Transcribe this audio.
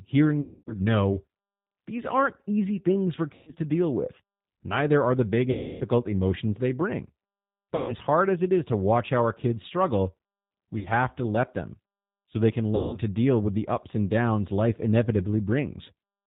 hearing no, these aren't easy things for kids to deal with. Neither are the big difficult emotions they bring. But as hard as it is to watch our kids struggle, we have to let them so they can to deal with the ups and downs life inevitably brings.